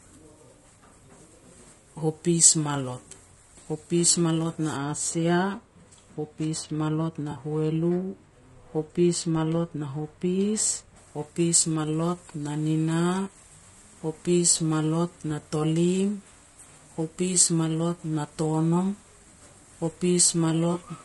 hopis malot. Hopis malot na asia, hopis malot na hualu, hopis malot na hopis, hopis malot na nina, hopis malot na tolim, hopis malot na tonom, hopis malot